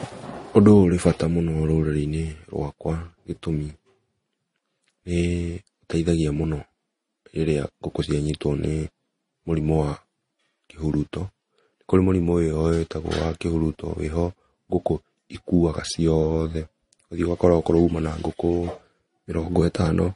ũndũ ũrĩ bata mũno rũrĩrĩ-inĩ rwakwa gĩtũmi nĩ ũteithagia mũno rĩrĩa ngũkũ cianyitwo nĩ mũrimũ wa kĩhuruto. Kũrĩ mũrimũ ũyũ wĩtagwo wa kĩhuruto wĩho ngũkũ cikuaga ciothe. Ũgũthiĩ okorwo uma na ngũkũ mĩrongo ĩtano